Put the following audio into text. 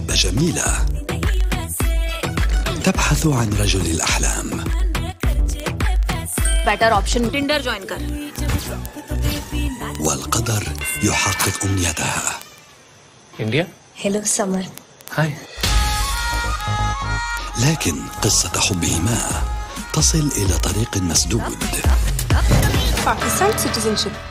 جميلة تبحث عن رجل الأحلام better option Tinder join kar. والقدر يحقق أمنيتها India? Hello Summer. Hi. لكن قصة حبهما تصل إلى طريق مسدود. Pakistan citizenship.